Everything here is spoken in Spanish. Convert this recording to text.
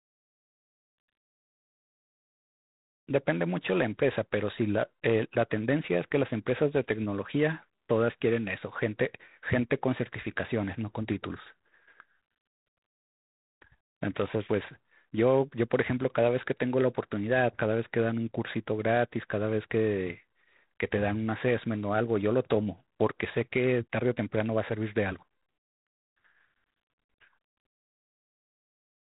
Depende mucho la empresa, pero sí la, eh, la tendencia es que las empresas de tecnología todas quieren eso, gente, gente con certificaciones, no con títulos. Entonces, pues yo, yo, por ejemplo, cada vez que tengo la oportunidad, cada vez que dan un cursito gratis, cada vez que, que te dan un assessment o algo, yo lo tomo porque sé que tarde o temprano va a servir de algo.